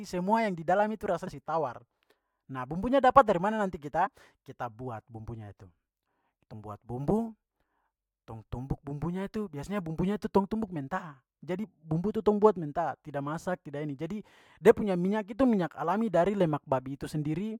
semua yang di dalam itu rasanya masih tawar. Nah, bumbunya dapat dari mana, nanti kita- kita buat bumbunya tu. Tong buat bumbu, tong tumbuk bumbunya itu, biasanya bumbunya tu tong tumbuk mentah, jadi bumbu tu tong buat mentah, tidak masak tidak ini. Jadi da punya minyak itu minyak alami dari lemak babi itu sendiri,